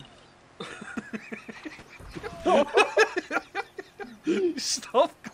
oh god! Stop